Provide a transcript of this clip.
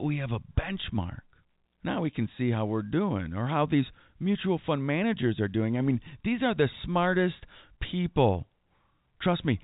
we have a benchmark, now we can see how we're doing or how these mutual fund managers are doing. I mean, these are the smartest people. Trust me,